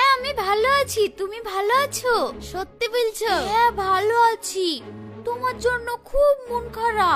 আমি ভালো আছি তুমি ভালো আছো সত্যি বলছো হ্যাঁ ভালো আছি তোমার জন্য খুব মন খারাপ